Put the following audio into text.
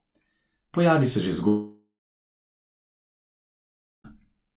Pojavi se že zgodaj,